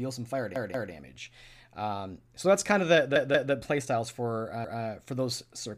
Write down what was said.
deal some fire damage. Um, so that's kind of the, the play styles for, uh, for those